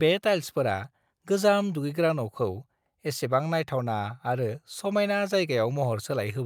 बे टाइल्सफोरा गोजाम दुगैग्रा न'खौ एसेबां नायथावना आरो समायना जायगायाव महर सोलायहोबाय,